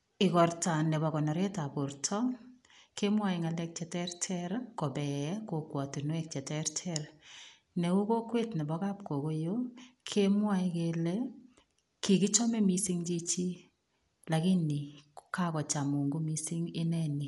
Igorto nebo konoretab borto, kemwoe ngalek cheterter kopee kokwatinwek che terter. Neu kokwet nebo kapkogoiyo, kemwae kele kigichome mising chichi lagini kakocham Mungu mising ineni